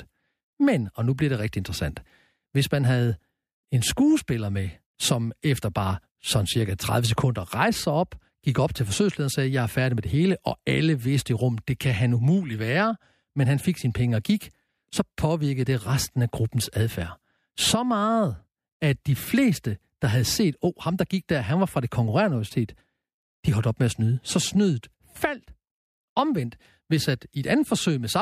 Men, og nu bliver det rigtig interessant, hvis man havde en skuespiller med, som efter bare sådan cirka 30 sekunder rejste sig op, gik op til forsøgslederen og sagde, jeg er færdig med det hele, og alle vidste i rum, det kan han umuligt være, men han fik sine penge og gik, så påvirkede det resten af gruppens adfærd. Så meget, at de fleste, der havde set, åh, oh, ham der gik der, han var fra det konkurrerende universitet, de holdt op med at snyde. Så snydet faldt omvendt, hvis at i et andet forsøg med samme